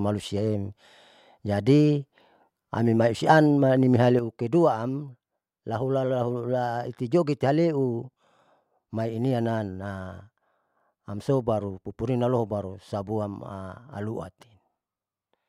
nimalusiaem, jadi ami maisian maihaleu tiduaam lahula lahuala itijoget ihaleu mairinianam amso baru pupurina loho baru sabua amaluati